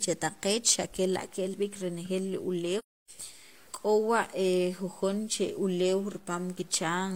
che taq qeech xa' kela' ke'l b'iik renejeel uleew, k'o wa' jujon che uleew ripaam kichan